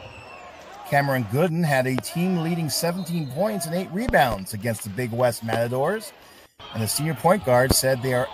Cameron Gooden had a team leading 17 points and 8 rebounds against the Big West Matadors, and the senior point guard said they are